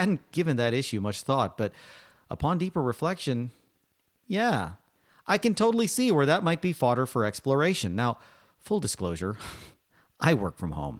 hadn't given that issue much thought, but upon deeper reflection, yeah, I can totally see where that might be fodder for exploration. Now, full disclosure, I work from home.